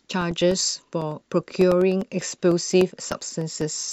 charges for procuring explosive substances